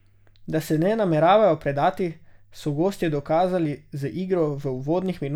Da se ne nameravajo predati, so gostje dokazali z igro v uvodnih